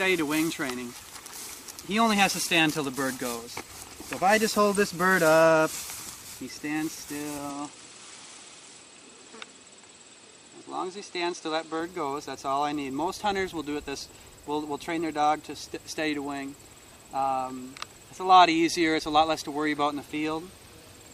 steady to wing training. He only has to stand till the bird goes. So if I just hold this bird up, he stands still. As long as he stands till that bird goes, that's all I need. Most hunters will do it this, will, will train their dog to st steady to wing. Um, it's a lot easier, it's a lot less to worry about in the field.